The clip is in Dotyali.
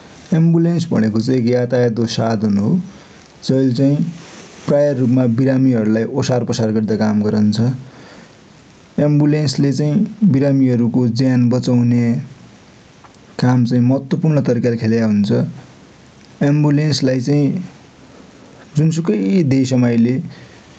एम्वुलेन्स भुणेको चाही एक यातायातको साधन हो । जैले चाही प्राय रुपमा विरामिहरुलाई ओसार पसार गद्या काम गरुन्छ । एम्वुलेन्सले चाही विरामीको ज्यान बचुन्या काम चाही महत्वपूर्ण परिकाले खेल्या हुन्छ । एम्वुलेन्सलाई चाही जुनसुकै देशमाइलै